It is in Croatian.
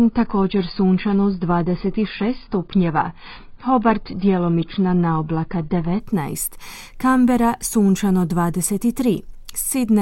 također sunčano uz 26 stupnjeva. Hobart djelomična oblaka 19, Kambera sunčano 23, Sidne